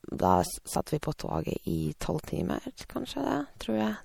Da s satt vi på toget i tolv timer, kanskje det, tror jeg,